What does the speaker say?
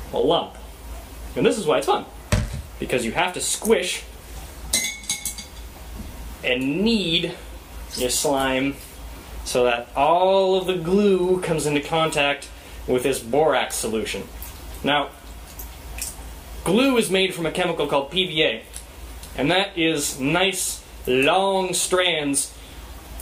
a lump. And this is why it's fun. Because you have to squish and knead your slime so that all of the glue comes into contact with this borax solution. Now, Glue is made from a chemical called PVA, and that is nice long strands